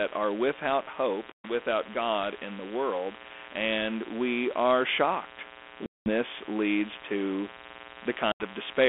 are without hope without God in the world, and we are shocked when this leads to the kind of despair